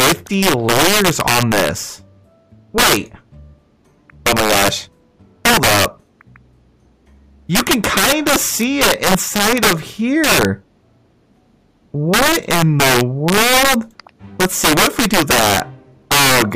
50 layers on this. Wait. Oh my gosh. Hold up. You can kind of see it inside of here. What in the world? Let's see. What if we do that? Oh